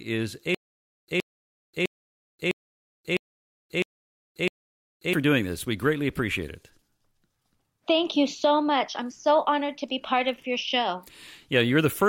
is for doing this. We greatly appreciate it. Thank you so much. I'm so honored to be part of your show. Yeah, you're the first